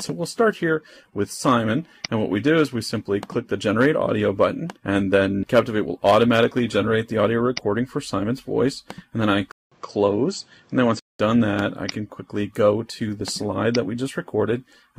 So we'll start here with Simon, and what we do is we simply click the Generate Audio button, and then Captivate will automatically generate the audio recording for Simon's voice, and then I click Close, and then once I've done that, I can quickly go to the slide that we just recorded